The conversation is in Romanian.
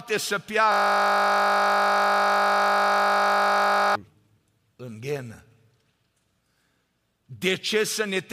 să piardă în genă. De ce să ne